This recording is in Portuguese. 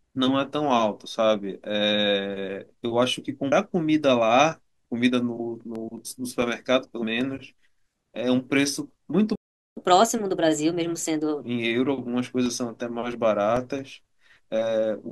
não é tão alto, sabe? É, eu acho que comprar comida lá, comida no, no, no supermercado, pelo menos, é um preço muito próximo do Brasil, mesmo sendo em euro, algumas coisas são até mais baratas. É, o